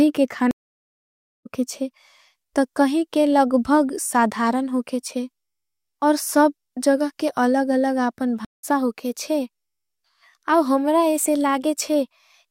प और। सब जग के अलग अलग आपन भासा होगे चे आव हमरा एसे। लागे चे